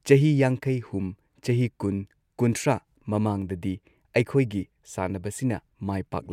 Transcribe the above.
ꯆꯍꯤ ꯌꯥꯡꯈꯩ ꯍꯨꯝ ꯆꯍꯤ ꯀꯨꯟ ꯀꯨꯟꯊ꯭ꯔꯥ ꯃꯃꯥꯡꯗꯗꯤ ꯑꯩꯈꯣꯏꯒꯤ ꯁꯥꯟꯅꯕꯁꯤꯅ ꯃꯥꯏ